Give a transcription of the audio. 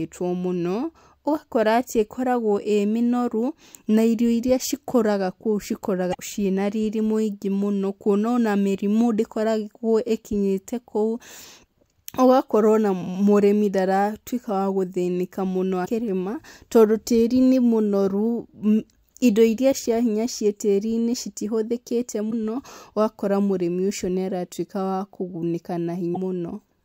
mũno, ũgakora atĩ ĩkoragwo ĩĩ mĩnoru na irio irĩa cikũraga kũu cikũraga ciĩna riri mwega mũno. Kuona ona mĩrimũ ndĩkoragwo ĩkinyĩte kũu, ũgakora ona mũrĩmi ndaratuĩka wa gũthĩnĩka mũno akĩrĩma tondũ tĩĩri nĩ mũnoru, indo irĩa cia hinya ciĩ tĩĩri-inĩ citihũthĩkĩte mũno, ugakora mũrĩmi ũcio nĩ aratuĩka wa kũgunĩka na hinya mũno.